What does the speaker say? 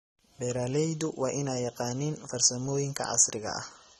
Beeraleydu waa inay yaqaaniin farsamooyinka casriga ah.